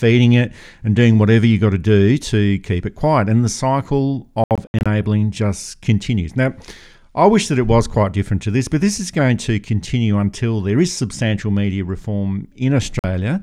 feeding it and doing whatever you got to do to keep it quiet, and the cycle of enabling just continues. Now, I wish that it was quite different to this, but this is going to continue until there is substantial media reform in Australia.